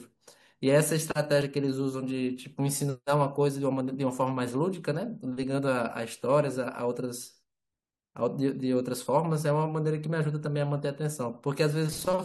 E é essa estratégia que eles usam de tipo ensinar uma coisa de uma, mane- de uma forma mais lúdica, né? Ligando a, a histórias a, a outras a ou- de, de outras formas, é uma maneira que me ajuda também a manter a atenção. Porque às vezes só